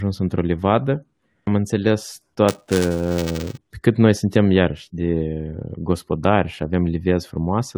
ajuns într-o livadă, am înțeles tot pe cât noi suntem iarăși de gospodari și avem livezi frumoase,